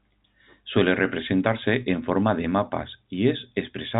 Suele representarse en forma de mapas y es expresada